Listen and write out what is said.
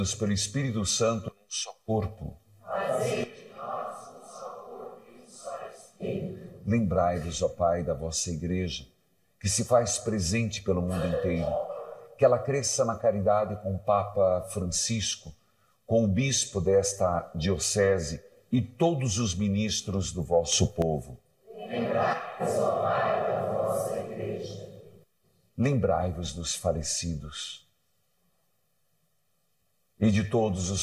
pelo Espírito Santo no só corpo. Lembrai-vos, ó Pai, da vossa Igreja, que se faz presente pelo mundo inteiro, que ela cresça na caridade com o Papa Francisco, com o bispo desta diocese e todos os ministros do vosso povo. Lembrai-vos, ó Pai, da vossa lembrai-vos dos falecidos e de todos os